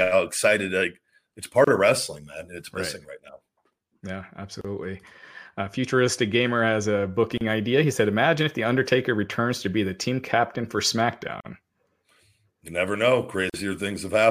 how excited!" Like, it's part of wrestling, man. It's missing right, right now. Yeah, absolutely. Uh, futuristic gamer has a booking idea. He said, "Imagine if the Undertaker returns to be the team captain for SmackDown." You never know. Crazier things have